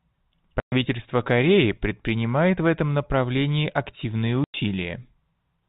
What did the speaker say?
Правительство Кореи предпринимает в этом направлении активные усилия.